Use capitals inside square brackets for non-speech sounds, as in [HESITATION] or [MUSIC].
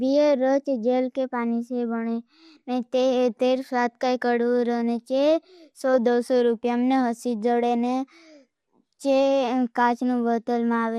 बियर रो जेल के पानी से बने नहीं ते। तेर स्वाद काई कड़ूर रोने चे। सो दो सो रूपियां में हसी जोडेने चे काच नु बोतल [HESITATION]